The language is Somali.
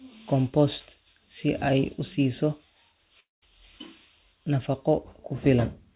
compost si ay u siiso nafaqo ku filan.